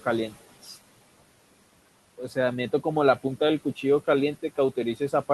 caliente. O sea, meto como la punta del cuchillo caliente, cauterizo esa